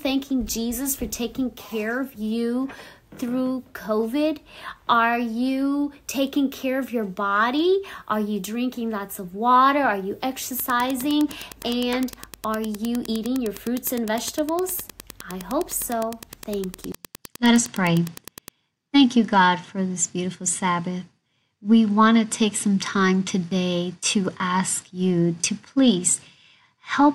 thanking Jesus for taking care of you through COVID? Are you taking care of your body? Are you drinking lots of water? Are you exercising? And are you eating your fruits and vegetables? I hope so. Thank you. Let us pray. Thank you, God, for this beautiful Sabbath. We want to take some time today to ask you to please help